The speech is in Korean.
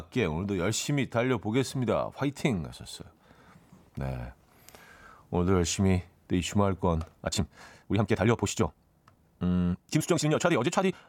맞게 오늘도 열심히 달려보겠습니다. 화이팅 하셨어요. 네. 오늘도 열심히 또 이슈마을권 아침 우리 함께 달려보시죠. 음, 김수정 씨는요. 차디 어제 차디